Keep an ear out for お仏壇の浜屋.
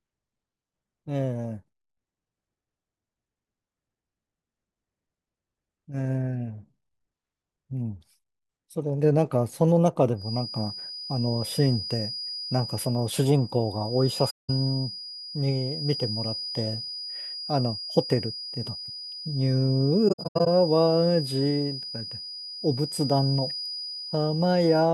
ええええうん。それで、なんか、その中でも、なんか、あの、シーンって、なんか、その主人公がお医者んに見てもらって、あの、ホテルっていうの、ニューアワジとか言って、お仏壇の浜